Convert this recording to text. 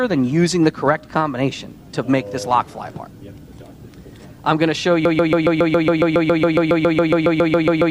than using the correct combination to make this lock fly apart. I'm going to show you,